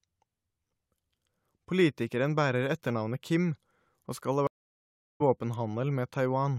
Politikeren bærer etternavnet Kim, og skal ha våpenhandel med Taiwan.